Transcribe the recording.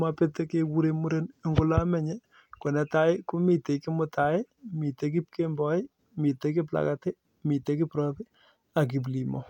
chemabetei kekurei muren eng' ole amenye ko netai komitei kimutai mitei kipkemboi mitei kiplagat mitei kiprop ak kiplimo